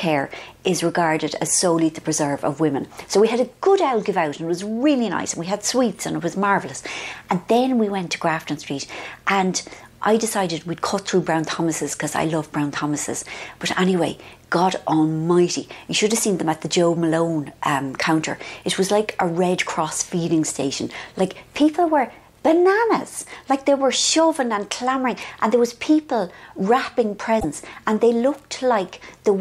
is regarded as solely the preserve of women. So we had a good owl give out and it was really nice, and we had sweets and it was marvellous. And then we went to Grafton Street, and I decided we'd cut through Brown Thomas's because I love Brown Thomas's. But anyway, God Almighty, you should have seen them at the Jo Malone um, counter. It was like a Red Cross feeding station. Like people were bananas. Like they were shoving and clamoring, and there was people wrapping presents, and they looked like the